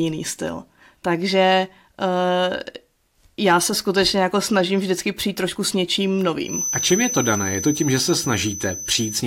jiný styl. Takže uh, já se skutečně jako snažím vždycky přijít trošku s něčím novým. A čím je to dané? Je to tím, že se snažíte přijít s